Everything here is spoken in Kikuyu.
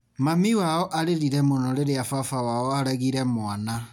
Mami wao arĩrire mũno rĩrĩa baba wao aregire mwana.